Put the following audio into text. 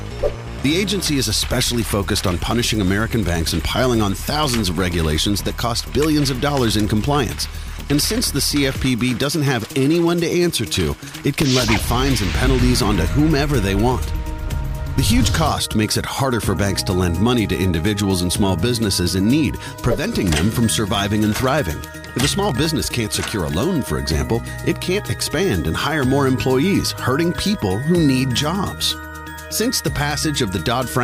The agency is especially focused on punishing American banks and piling on thousands of regulations that cost billions of dollars in compliance. And since the CFPB doesn't have anyone to answer to, it can levy fines and penalties onto whomever they want. The huge cost makes it harder for banks to lend money to individuals and small businesses in need, preventing them from surviving and thriving. If a small business can't secure a loan, for example, it can't expand and hire more employees, hurting people who need jobs. Since the passage of the Dodd Frank